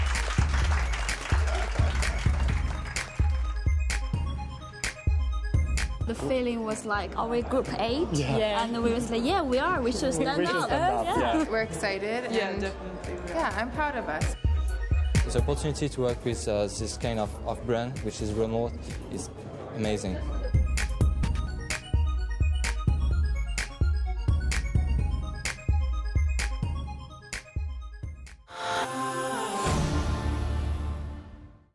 the feeling was like, are we group eight? Yeah. And we was like, yeah, we are. We should stand we, stand up. Yeah. We're excited. Yeah, definitely. Yeah, I'm proud of us. The opportunity to work with uh, this kind of, of brand, which is Renault, is amazing.